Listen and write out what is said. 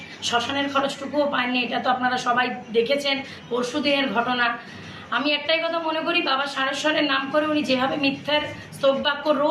শ্মশানের খরচটুকুও পায়নি এটা তো আপনারা সবাই দেখেছেন পরশু দিনের ঘটনা আমি একটাই কথা মনে করি বাবা সারেশ্বরের নাম করে উনি যেভাবে মিথ্যার স্তববাক্য